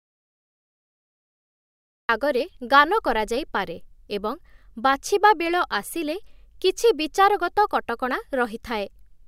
ରାଗରେ ଗାନ କରାଯାଇପାରେ ଏବଂ ବାଛିବା ବେଳ ଆସିଲେ, କିଛି ବିଚାରଗତ କଟକଣା ରହିଥାଏ